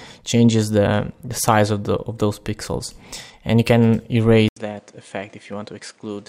changes the, the size of the of those pixels and you can erase that effect if you want to exclude